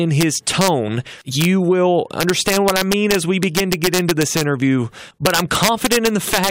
his tone. You will understand what I mean as we begin to get into this interview. But I'm confident in the fact